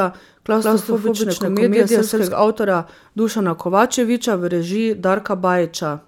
Klavstrofobične komedije srbskega avtorja Dušana Kovačevića v režiji Darka Bajića.